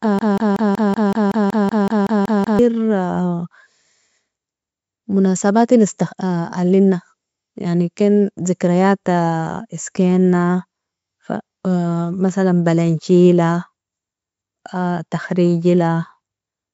monasabatil istahk allina, yani ken zikriyata iskena, مثلا balenchila, takhrijila,